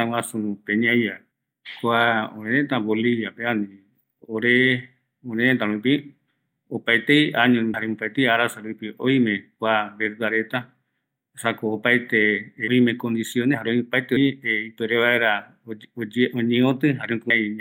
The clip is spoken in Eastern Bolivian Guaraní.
ore örërëta rupi oime opaete arasa rupi, kuape oime ñanoi vaera, jare yaikatu rupi ñañoti ya,